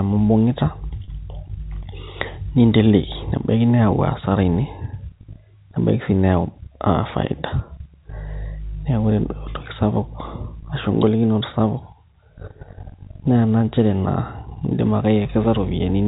amu imbungita ninteleiki nebaiki nayau asara ine nebaiki sii neyau faida, neeku ore duo entoki sapuk ash engolikinoto sapuk naa ena nchere naa indim ake aiekeza iropiyiani